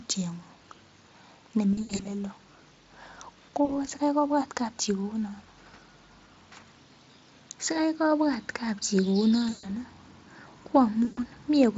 tupchengung nemenyei oleloo kosikoi kobwat kapchii kounoto koamun mi